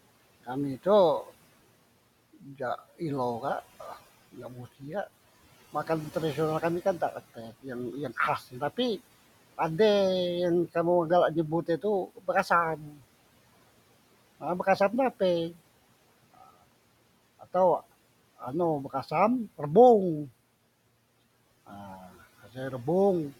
Kami tu jak ilo kak, jak musi kak makan tradisional kami kan dak atek yang yang khas nian tapi ade yang kamu galak nyebut e tu bekasam, nah bekasam tu ape? atau anu bekasam, rebong, ha se rebong